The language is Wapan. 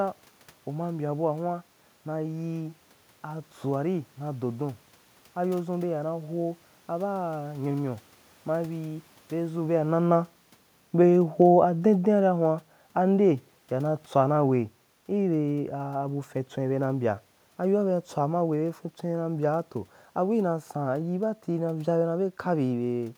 ra uma mbya bua bwen nayi atsuari na do don ayodʒun keya na ho a baa nyanyo, ma bi bei dʒu bea nana bei ho a den dearia huan ande yana tswa na we ibe abu fintswe be na mbya ayoa be ma tsua ma we be bu fisntswen na mbya toh, abul na san yi baati na vyabe dab be kabil be